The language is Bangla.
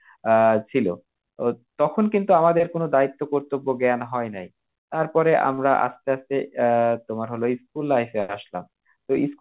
আহ ছিল ও তখন কিন্তু আমাদের কোনো দায়িত্ব কর্তব্য জ্ঞান হয় নাই তারপরে আমরা আস্তে আস্তে আহ তোমার হলো স্কুল লাইফে আসলাম তো